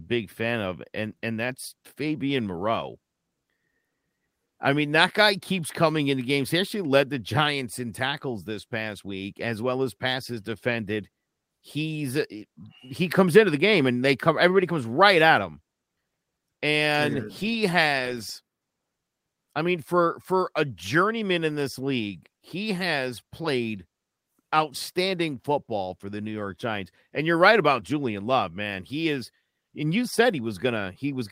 big fan of, and and that's Fabian Moreau. I mean, that guy keeps coming into games. He actually led the Giants in tackles this past week, as well as passes defended. He's uh, he comes into the game and they come everybody comes right at him. And he has I mean, for for a journeyman in this league, he has played outstanding football for the New York Giants. And you're right about Julian Love, man. He is and you said he was gonna he was